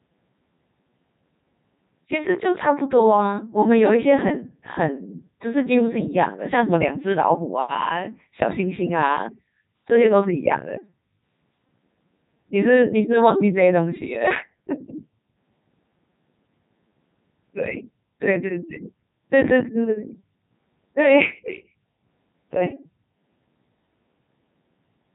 其实就差不多啊。我们有一些很很就是几乎是一样的，像什么两只老虎啊、小星星啊，这些都是一样的。你是你是忘记这些东西了？对对对对对对对对对。